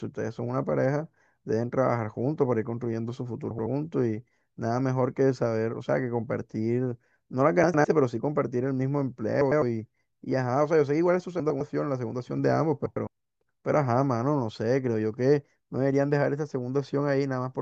si ustedes son una pareja, deben trabajar juntos para ir construyendo su futuro juntos y nada mejor que saber, o sea, que compartir, no las ganancias, pero sí compartir el mismo empleo y, y ajá, o sea, yo sé que igual es su segunda opción, la segunda opción de ambos, pero pero ajá, mano, no sé, creo yo que no deberían dejar esa segunda opción ahí nada más por